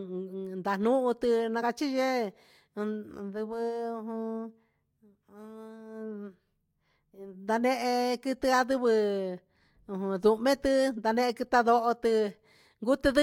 nda nuhun na cachi yee andivɨ ta ndehe cuiti andivi nuhun vitin ta ndehe queta ndoho ti guti